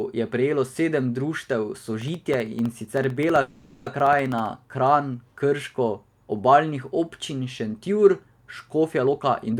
je prejelo sedem društev Sožitje, in sicer Bela Krajina, Kranj, Krško, Obalnih občin, Šentjur, Škofja Loka in